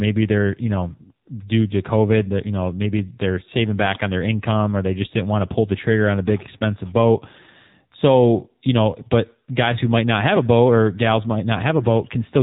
maybe they're you know due to COVID that you know maybe they're saving back on their income or they just didn't want to pull the trigger on a big expensive boat so, you know, but guys who might not have a boat or gals might not have a boat can still